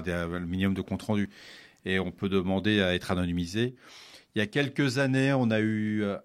euh, le minimum de compte rendu, et on peut demander à être anonymisé. Il y a quelques années, on a eu euh,